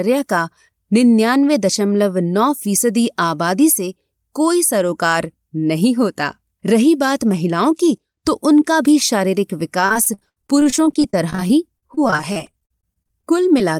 का निन्यानवे दशमलव नौ फीसदी आबादी से कोई सरोकार नहीं होता रही बात महिलाओं की तो उनका भी शारीरिक विकास पुरुषों की तरह ही हुआ है कुल मिलाकर